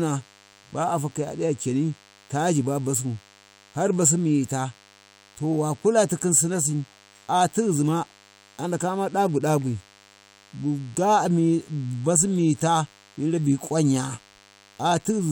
ba a fakhi a ɗi va cani ta ʒhiba basu, har basi miyita, to wa kulata khin Sinasi a tighiʒi ma a ndaka U'ma ɗagu-ɗagu ‘bu-bu’ bu basi miyita gyi Labi kwanya a tighiʒi